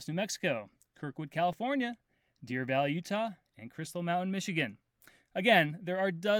New Mexico, Kirkwood, California, Deer Valley, Utah, and Crystal Mountain, Michigan. Again, there are dozens